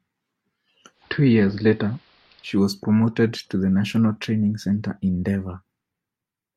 Two years later, she was promoted to the national training center in Deva.